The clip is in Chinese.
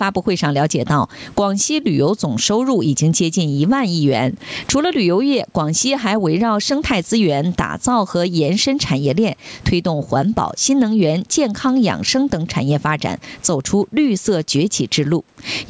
发布会上了解到，广西旅游总收入已经接近一万亿元。除了旅游业，广西还围绕生态资源打造和延伸产业链，推动环保、新能源、健康养生等产业发展，走出绿色崛起之路。